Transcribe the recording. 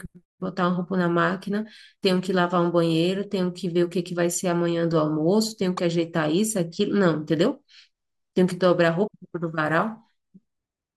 que botar uma roupa na máquina, tenho que lavar um banheiro, tenho que ver o que que vai ser amanhã do almoço, tenho que ajeitar isso, aquilo. Não, entendeu? Tenho que dobrar a roupa, a roupa do varal.